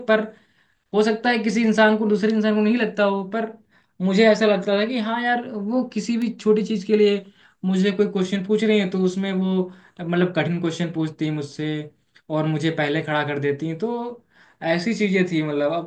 पर हो सकता है किसी इंसान को दूसरे इंसान को नहीं लगता हो पर मुझे ऐसा लगता था कि हाँ यार वो किसी भी छोटी चीज के लिए मुझे कोई क्वेश्चन पूछ रही है तो उसमें वो मतलब कठिन क्वेश्चन पूछती है मुझसे और मुझे पहले खड़ा कर देती हैं तो ऐसी चीजें थी मतलब अब